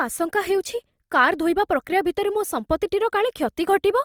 ଆଶଙ୍କା ହେଉଛି, କାର୍ ଧୋଇବା ପ୍ରକ୍ରିୟା ଭିତରେ ମୋ ସମ୍ପତ୍ତିଟିର କାଳେ କ୍ଷତି ଘଟିବ।